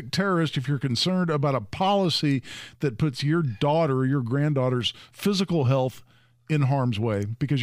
terrorist if you're concerned about a policy that puts your daughter, your granddaughter's physical health in harm's way because